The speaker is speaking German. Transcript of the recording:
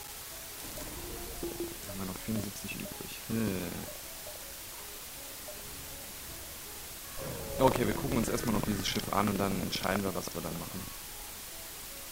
haben wir noch 74 übrig. Hm. Okay, wir gucken uns erstmal noch dieses Schiff an und dann entscheiden wir, was wir dann machen.